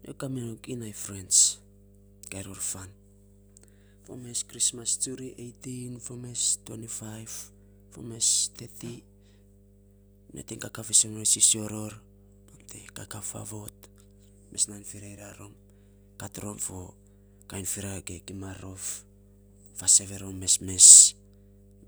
Nyo kaa mirou kinai frens kainy rou fan. Fo mes crismas tsuri eitin fo mes tuwenti faiv, fo mes teti. Nyo nating kakaa fiisen mi rori, sisio ror te kakaa faavot, mes nainy ferera rom. Kat rom fo kain ferea rom ge gima rog, fa sevee rom mesmes,